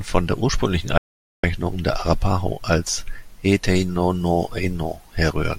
von der ursprünglichen Eigenbezeichnung der Arapaho als "Heeteinono’eino" herrühren.